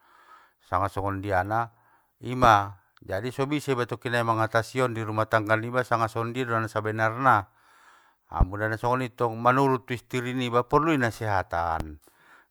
sanga songondiana, ima! Jadi so bisa iba tokkinnai mangatasion dirumah tangga niba sanga songondia do nasabenarna. Mula nasongoni tong, manurun tu istiri niba porlu i nasehatan,